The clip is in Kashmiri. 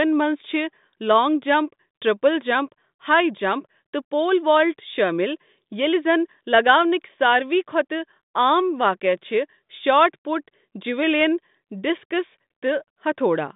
منٛز چھِ long jump, triple jump, high jump, تہٕ پول والٹ شٲمِل، ییٚلہِ زَنہٕ لگاونٕکۍ ساروِے کھۄتہٕ عام واقعہٕ چھِ شاٹ پُٹ، جیولین، ڈسکس تہٕ ہتھوڑا۔